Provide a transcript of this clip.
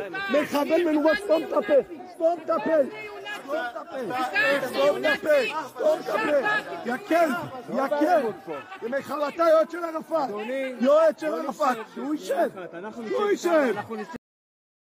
מחבל מנוול, סתום את הפה, סתום את הפה. סתום את הפה, סתום את הפה, סתום את הפה, יקר, יקר, יועץ של ערפאת, יועץ של ערפאת, שהוא יישב, שהוא יישב, אנחנו